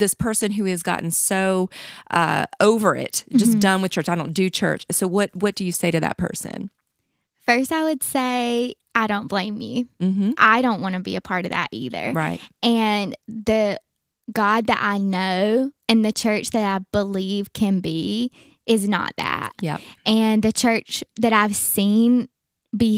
this person who has gotten so uh, over it just mm-hmm. done with church i don't do church so what what do you say to that person First, I would say I don't blame you. Mm-hmm. I don't want to be a part of that either. Right. And the God that I know and the church that I believe can be is not that. Yep. And the church that I've seen be